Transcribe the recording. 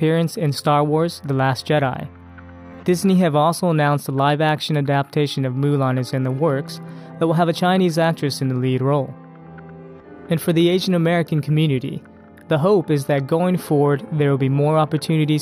appearance in Star Wars The Last Jedi. Disney have also announced a live action adaptation of Mulan is in the works that will have a Chinese actress in the lead role. And for the Asian American community, the hope is that going forward, there will be more opportunities